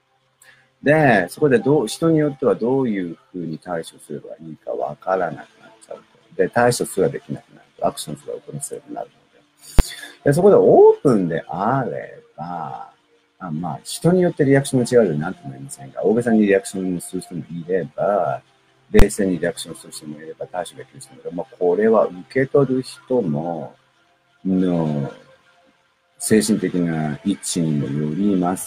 で、そこでどう、人によってはどういうふうに対処すればいいかわからなくなっちゃうと。で、対処すらできなくなると、アクションすら起こせなくなるので。で、そこでオープンであれば、あまあ、人によってリアクションが違うよなんとも言いませんが、大げさにリアクションする人もいれば、冷静にリアクションする人もいれば、対処できる人もいれば、まあ、これは受け取る人の、の、精神的な位置にもよります